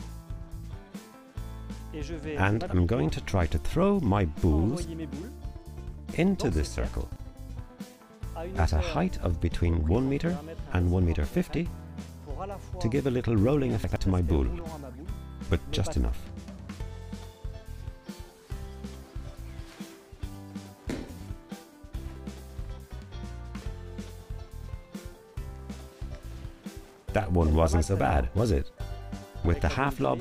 And I'm going to try to throw my boules into this circle at a height of between 1 meter and 1 meter 50 to give a little rolling effect to my boule, but just enough. That one wasn't so bad, was it? With the half lob,